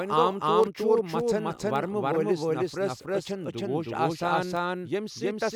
وونہِ گو٘ عام طور چھٗ مژھن ورمہٕ وٲلِس نفرس اچھن دٗگوش آسان، ییمہِ سۭتۍ تس